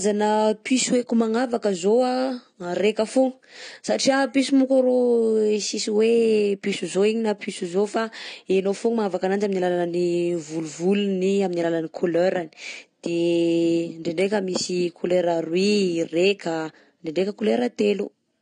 Karazana piso haiko magnavaka zao anh araika foagna satria piso monko arô sisy hoe piso zao igny na piso zao fa hainao foagna magnavaka ananjy amin'ny alalan'ny volovolony, amin'ny alalan'ny couleur-n, de ndraindraika misy couleur aroy, raika, ndraindraika couleur telo.